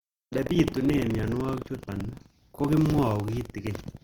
Ole pitune mionwek chutok ko kimwau kitig'�n